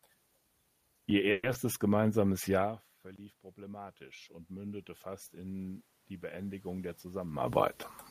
Ihr erstes gemeinsames Jahr verlief problematisch und mündete fast in die Beendigung der Zusammenarbeit.